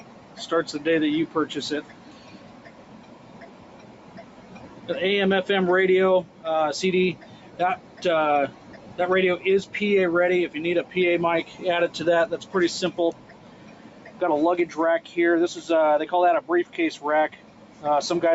Starts the day that you purchase it. Got AM, FM radio, uh, CD that uh, that radio is PA ready. If you need a PA mic added to that, that's pretty simple. Got a luggage rack here. This is uh, they call that a briefcase rack. Uh, some guys